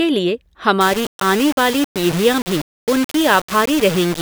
लिए हमारी आने वाली पीढ़ियाँ भी उनकी आभारी रहेंगी।